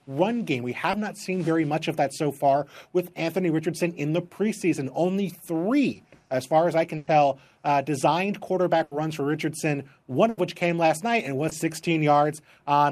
run game. We have not seen very much of that so far with Anthony Richardson in the preseason. Only three as far as I can tell, uh, designed quarterback runs for Richardson, one of which came last night and was 16 yards on